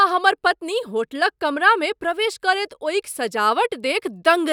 आ हमर पत्नी होटलक कमरामे प्रवेश करैत ओहिक सजावट देखि दङ्ग